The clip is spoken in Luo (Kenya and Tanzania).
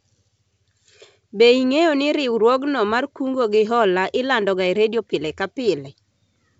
Be ing'eyo ni riwruogno mar kungo gi hola ilando ga e redio pile ka pile?